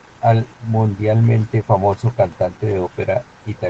al mundialmente famoso cantante de ópera